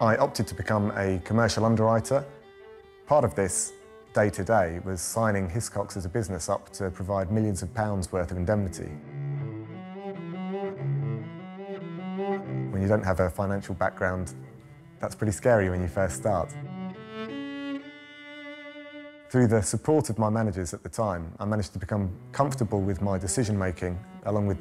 I opted to become a commercial underwriter. Part of this day to day was signing Hiscox as a business up to provide millions of pounds worth of indemnity. When you don't have a financial background, that's pretty scary when you first start. Through the support of my managers at the time, I managed to become comfortable with my decision making, along with